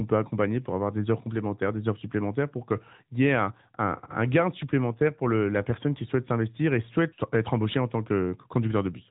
peut accompagner pour avoir des heures complémentaires, des heures supplémentaires pour qu'il y ait un, gain supplémentaire pour la personne qui souhaite s'investir et souhaite être embauchée en tant que conducteur de bus.